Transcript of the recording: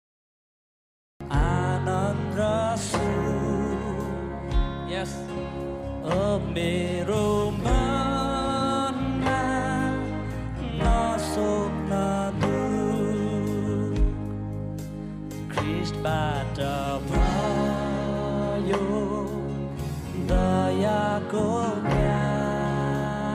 Yes. Ameromana nasonadu Christ badabayo dayagonya